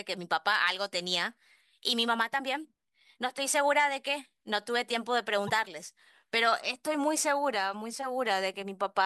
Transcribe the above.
que mi papá algo tenía y mi mamá también. No estoy segura de qué, no tuve tiempo de preguntarles, pero estoy muy segura, muy segura de que mi papá